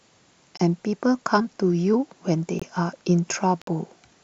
and people come to you when they are in trouble